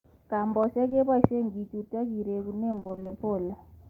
Kambosiek keboisie kechuti ak kereguni polepole.